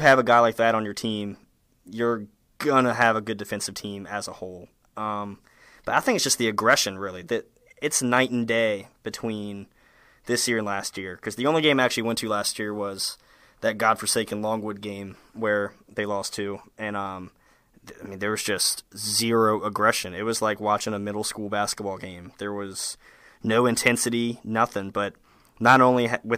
have a guy like that on your team, you're gonna have a good defensive team as a whole. Um, but I think it's just the aggression, really. That it's night and day between this year and last year. Because the only game I actually went to last year was that godforsaken Longwood game where they lost to, and um, th- I mean there was just zero aggression. It was like watching a middle school basketball game. There was no intensity, nothing. But not only ha- with